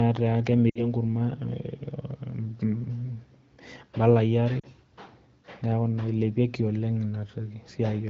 naa aa kemiri enkurma iidolaai are